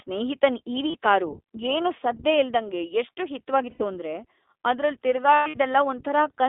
ಸ್ನೇಹಿತನ್ EV. Car ಏನೂ ಸದ್ದೇ ಇಲ್ದಂಗೆ ಎಷ್ಟ್ ಹಿತ್ವಾಗಿತ್ತು ಅಂದ್ರೆ ಅದ್ರಲ್ಲ್‌ ತಿರ್ಗಾಡಿದ್ದೆಲ್ಲ ಒಂಥರ